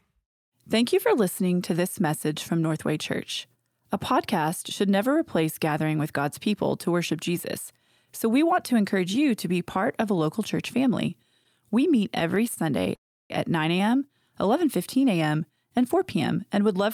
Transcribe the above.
Thank you for listening to this message from Northway Church. A podcast should never replace gathering with God's people to worship Jesus, so we want to encourage you to be part of a local church family. We meet every Sunday at 9 a.m., 11:15 a.m., and 4 p.m. and would love